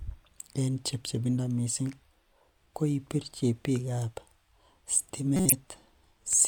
eng' chepchepindo missing'missing' ko ipirchi piik ap stimet